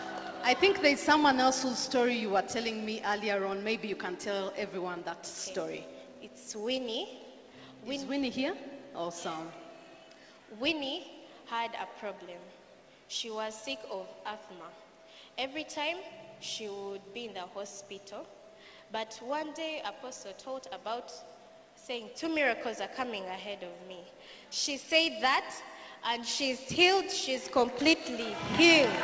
I think there's someone else whose story you were telling me earlier on. Maybe you can tell everyone that story. It's Winnie. Win- Is Winnie here? Awesome. Winnie had a problem. She was sick of asthma. Every time she would be in the hospital, but one day Apostle told about saying, Two miracles are coming ahead of me. She said that, and she's healed. She's completely healed.